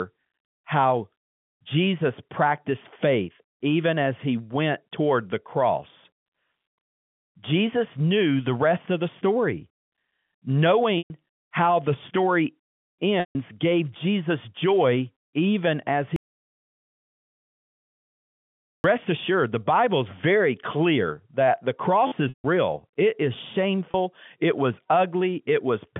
how Jesus practiced faith even as he went toward the cross. Jesus knew the rest of the story. Knowing how the story ends gave Jesus joy even as he rest assured, the Bible is very clear that the cross is real. It is shameful. It was ugly. It was